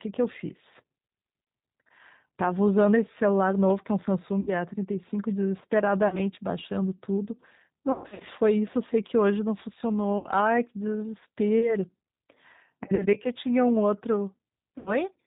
que que eu fiz? Tava usando esse celular novo, que é um Samsung A35, desesperadamente baixando tudo. Não sei se foi isso, eu sei que hoje não funcionou. Ai, que desespero. Ainda bem que eu tinha um outro. Oi?